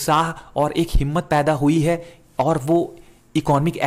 उत्साह और एक हिम्मत पैदा हुई है और वो इकोनॉमिक